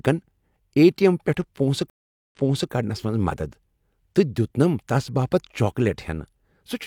لڑکن A T M پیٹھٕہ پونٛسہٕ كڈنس منٛز مدد تہٕ دیوٗتنم تس باپت چاكلیٹ ہینہ ۔ سُہ چُھ